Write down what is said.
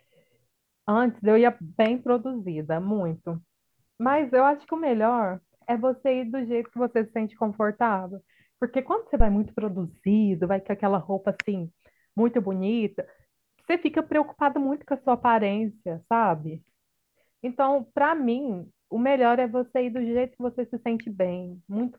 Antes eu ia bem produzida, muito. Mas eu acho que o melhor é você ir do jeito que você se sente confortável. Porque quando você vai muito produzido, vai com aquela roupa assim, muito bonita, você fica preocupado muito com a sua aparência, sabe? Então, para mim, o melhor é você ir do jeito que você se sente bem, muito